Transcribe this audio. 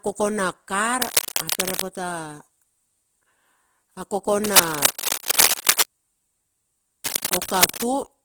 kokona kar. A poropote a kokona okatu.